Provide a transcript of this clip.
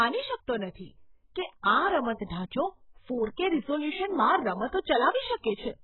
માની શકતો નથી કે આ રમત ઢાંચો ફોરકે રિઝોલ્યુશનમાં રમતો ચલાવી શકે છે.